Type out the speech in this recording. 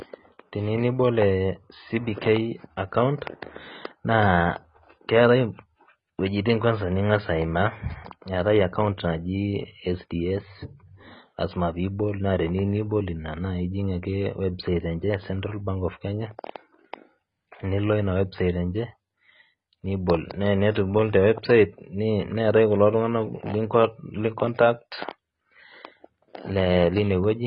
Teniyeu nibool CBK account naa keatai wejitin kwansa ningas aimaa eatae account najii SDS lasima piibol naa teniyeu nibol inia naa ijing' ake website enche e central bank of kenya nio ina website enche neitu ibol te website neatae kulo tunganak linkontakt le ineweji